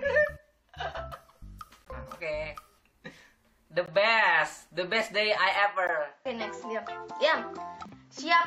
oke the best the best day I ever okay, next dia. yang siapa